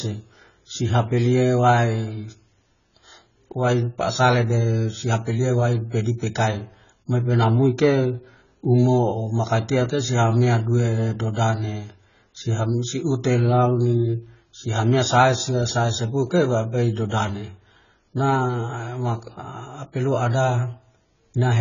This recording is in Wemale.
sihape lie wai pasalede siape lia wai pedipe kai, mo penamuike umo'o makai tia te sehamea duwe dodane siute launi si hame sasi sai sepuke wapei dodane, na apelu ada na